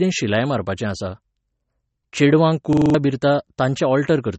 कितें शिलाय मारपाचें आसा? चेडवांक कुर्ता बिर्ता, तांचे ऑल्टर करतां.